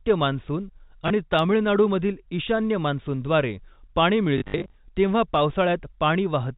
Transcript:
Monsoon आणि तामिळनाडूमधील ईशान्य मान्सूनद्वारे पाणी मिळते तेव्हा पावसाळ्यात पाणी वाहते.